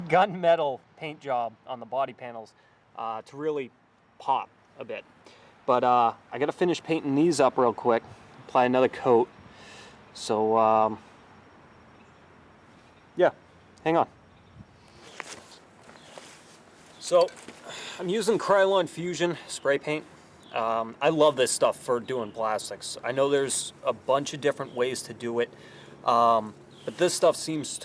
gunmetal paint job on the body panels uh, to really pop a bit. But uh, I gotta finish painting these up real quick, apply another coat. So um, yeah, hang on. So I'm using Krylon Fusion spray paint. Um, I love this stuff for doing plastics. I know there's a bunch of different ways to do it, um, but this stuff seems to